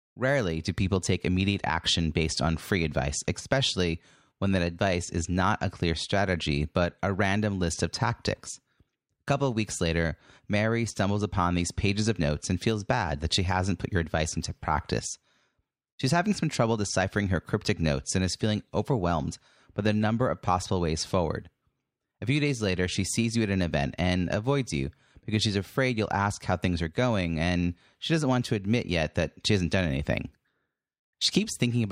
Rarely do people take immediate action based on free advice, especially when that advice is not a clear strategy, but a random list of tactics. A couple of weeks later, Mary stumbles upon these pages of notes and feels bad that she hasn't put your advice into practice. She's having some trouble deciphering her cryptic notes and is feeling overwhelmed by the number of possible ways forward. A few days later, she sees you at an event and avoids you, because she's afraid you'll ask how things are going, and she doesn't want to admit yet that she hasn't done anything. She keeps thinking about